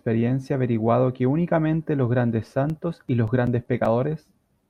experiencia averiguado que únicamente los grandes santos y los grandes pecadores ,